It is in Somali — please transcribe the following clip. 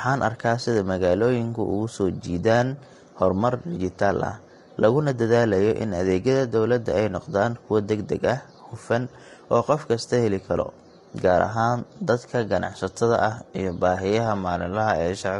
waxaan arkaa sida magaalooyinku ugu sii jeedaan horumar dijital ah, laguna dadaalayo in adeegyada dawladda ay noqdaan kuwo degdeg ah, hufan, oo qof kasta heli karo gaar ahaan dadka ganacsatada ah iyo baahiyaha maalinlaha ah ee